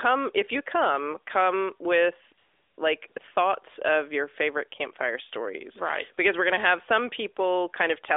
come, if you come, come with like thoughts of your favorite campfire stories. Right. Because we're going to have some people kind of